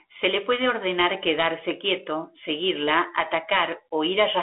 Se le puede ordenar quedarse quieto, seguirla, atacar o ir a